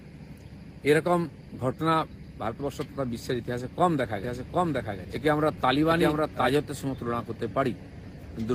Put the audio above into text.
এরকম ঘটনা ভারতবর্ষ তথা বিশ্বের ইতিহাসে কম দেখা গেছে একে আমরা তালিবানি রাজত্বের সঙ্গে তুলনা করতে পারি